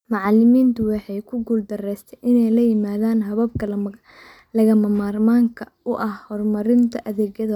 Macallimiintu waxay ku guuldaraysteen inay la yimaadaan hababka lagama maarmaanka u ah horumarinta adeegyada